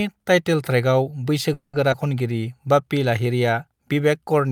title ट्रैकआव बैसोगोरा खनगिरि बाप्पी लाहिरीआ विवेक करनि